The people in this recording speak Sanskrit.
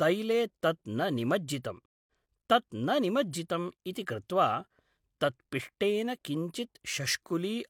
तैले तत् न निमज्जितम् तत् न निमज्जितम् इति कृत्वा तत् पिष्टेन किञ्चित् शष्कुलि